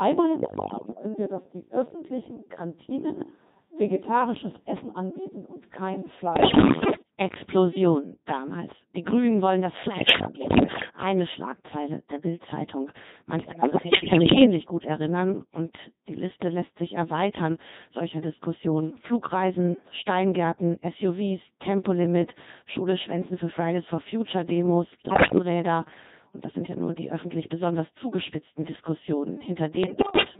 Einmal in der Woche wollen wir, dass die öffentlichen Kantinen vegetarisches Essen anbieten und kein Fleisch. Explosion damals. Die Grünen wollen das Fleisch verbieten. Eine Schlagzeile der Bild-Zeitung. Manch einer wird sich sicherlich ähnlich gut erinnern und die Liste lässt sich erweitern solcher Diskussionen. Flugreisen, Steingärten, SUVs, Tempolimit, Schule schwänzen für Fridays for Future Demos, Lastenräder. Und das sind ja nur die öffentlich besonders zugespitzten Diskussionen, hinter denen oft